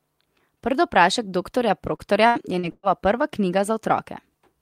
Prdoprašek doktorja Proktorja je njegova prva knjiga za otroke.